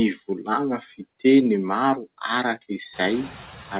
Mivolagna fiteny maro arak'izay